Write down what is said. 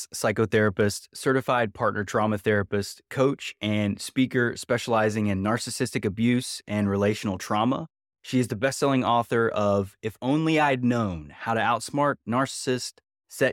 psychotherapist, certified partner trauma therapist, coach, and speaker specializing in narcissistic abuse and relational trauma. She is the best selling author of If Only I'd Known How to Outsmart Narcissist, Set